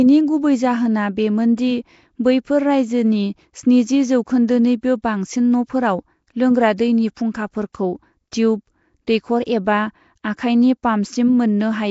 बेनि गुबै जाहोना बेमोन दि बैफोर रायजोनि स्निजि जौखोन्दोनिबो बांसिन न'फोराव लोंग्रा दैनि फुंखाफोरखौ ट्युब, दैखर एबा आखाइनि पाम्पसिम मोननो